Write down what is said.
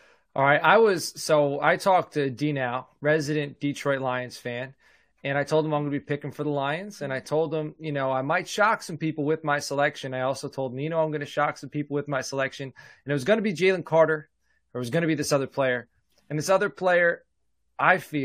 All right, I was so I talked to D now, resident Detroit Lions fan, and I told him I'm going to be picking for the Lions. And I mm-hmm. told him, you know, I might shock some people with my selection. I also told Nino I'm going to shock some people with my selection. And it was going to be Jalen Carter, or it was going to be this other player. And this other player, I feel,